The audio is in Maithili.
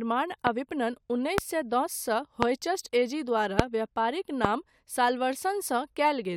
निर्माण आ विपणन उन्नैस सए दससँ होयचस्ट एजी द्वारा व्यापारिक नाम सालवर्सनसँ कयल गेल